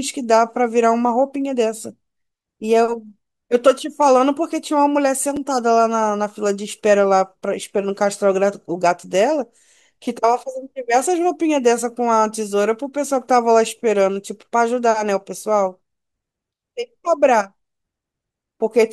que dá pra virar uma roupinha dessa. E eu, eu tô te falando porque tinha uma mulher sentada lá na, na fila de espera, lá pra, esperando castrar o gato, o gato dela, que tava fazendo diversas roupinhas dessa com a tesoura pro pessoal que tava lá esperando, tipo, pra ajudar, né, o pessoal. Cobrar. Porque